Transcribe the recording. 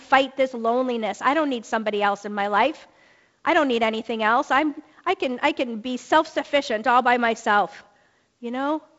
fight this loneliness. I don't need somebody else in my life. I don't need anything else. I'm, I, can, I can be self sufficient all by myself. You know,